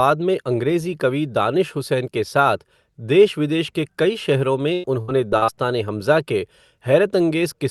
बाद में अंग्रेज़ी कवि, दानिश हुसैन के साथ, देश विदेश के कई शहरों में, उन्होंने दास्तान ए हम्ज़ा के, हैरतंगेज़